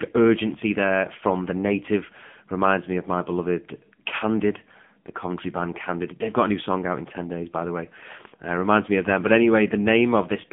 urgency there from the native reminds me of my beloved Candid, the Coventry band Candid. They've got a new song out in 10 days, by the way. Uh, reminds me of them. But anyway, the name of this